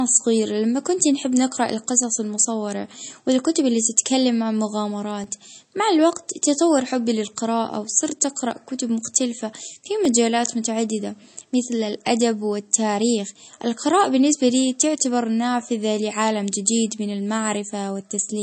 نكتب اه قصص على ورج الكراسة اه نخترع في عوالم جديدة ونعيش فيها في